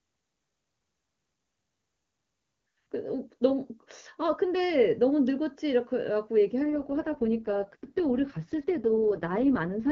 그, 어, 너무, 아, 근데 너무 늙었지 이렇게 라고 얘기하려고 하다 보니까 그때 우리 갔을 때도 나이 많은